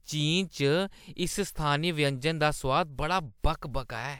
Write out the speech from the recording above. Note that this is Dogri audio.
चीन च इस स्थानी व्यंजन दा सोआद बड़ा बकबका ऐ।